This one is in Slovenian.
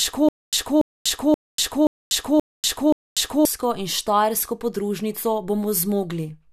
Težko primorsko in štajersko podružnico bomo zmogli!